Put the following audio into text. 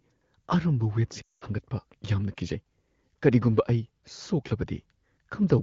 ꯑꯔꯨꯝꯕ ꯋꯦꯠꯁꯤꯡ ꯊꯥꯡꯒꯠꯄ ꯌꯥꯝꯅ ꯀꯤꯖꯩ꯫ ꯀꯔꯤꯒꯨꯝꯕ ꯑꯩ ꯁꯣꯛꯂꯕꯗꯤ ꯀꯝꯗꯧꯕ?